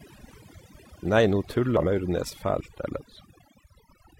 Nei no tullar Maurnes fælt, eller?